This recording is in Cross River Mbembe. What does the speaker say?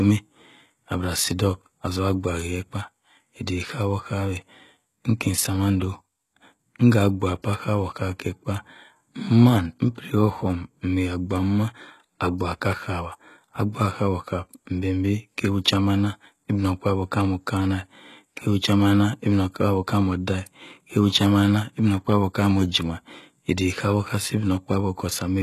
abira asi dok azuka abgubha a ha ke ekpa idik okawi-okuw arrki sa mando m- ha abgubha pẹ kawi okawi ke ekpa m'piri ko ọhọhum mmi abgubha wa abgubua ahka awa abgubha okka-okawi mda mayina ibinok pawayi kana ka awobh cha mayima ibinokpaabyi okam ọda-a awọbu ada mayinna ibinokpaabyi ọkam ọgimma idik okwa okawi chi ibinokpaabyi oko sa